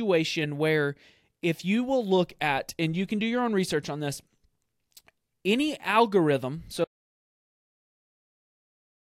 situation where if you will look at, and you can do your own research on this, any algorithm so